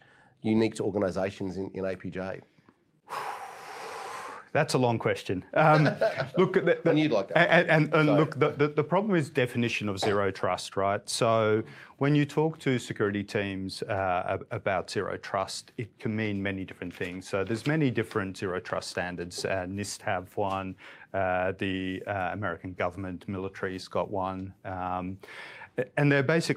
unique to organisations in, in APJ? That's a long question. Um, look, the, the, and you'd like that. And, and, and so. look, the, the, the, problem is definition of zero trust, right? So when you talk to security teams uh, about zero trust, it can mean many different things. So there's many different zero trust standards. Uh, NIST have one. Uh, the uh, American government military's got one. Um, and they're basically